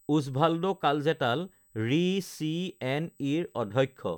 ওছভাল্ডোকালজেটাল ৰি, চিএনইএ, অধ্যক্ষ